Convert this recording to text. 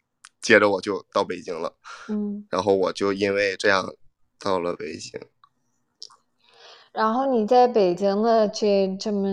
接着我就到北京了。嗯。然后我就因为这样到了北京。然后你在北京的这这么